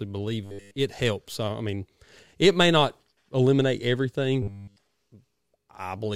believe it it helps. I, I mean, it may not eliminate everything. I believe